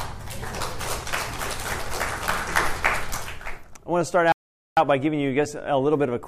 want to start out by giving you guess, a little bit of a